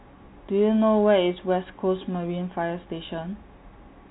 Do YOU know Where IS West Coast Marine Fire Station